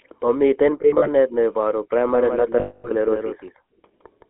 Momiten pimanet neboru primary lateral sclerosis